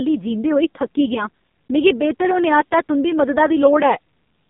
चाल्ली जींदे होई थक्की गेआं! मिगी बेहतर होने आस्तै तुं'दी मददा दी लोड़ ऐ!